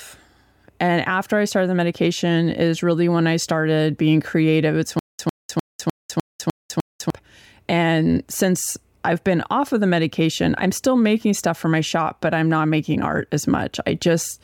and after I started the medication is really when I started being creative. It's when And since I've been off of the medication, I'm still making stuff for my shop, but I'm not making art as much. I just